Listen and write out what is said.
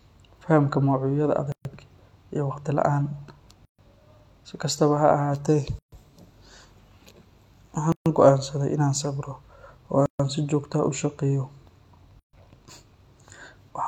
fahamka mowduucyada adag iyo waqti la’aan. Si kastaba ha ahaatee, waxaan go’aansaday inaan sabro oo aan si joogto ah u shaqeeyo. Waxaan